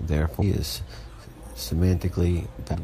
Therefore, is semantically valid